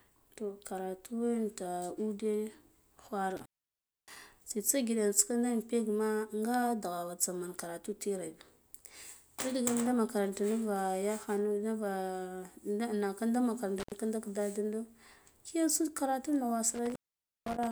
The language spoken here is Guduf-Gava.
toh karatuwe inta ude ghwara tistsa ngiɗa tsiginde in pegima aga dughawa tsa man karatu terabi de digan da makaranta niva yakhono niva nakan de makaranti nikando k dadundo ke suk karatu naugwarsa